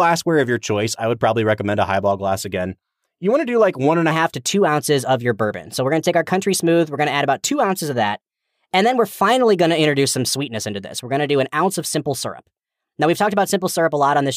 glassware of your choice, I would probably recommend a highball glass again. You want to do like one and a half to two ounces of your bourbon. So we're going to take our country smooth, we're going to add about two ounces of that. And then we're finally going to introduce some sweetness into this. We're going to do an ounce of simple syrup. Now, we've talked about simple syrup a lot on this